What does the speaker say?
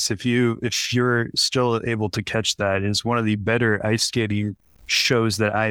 If you if you're still able to catch that, is one of the better ice skating shows that I've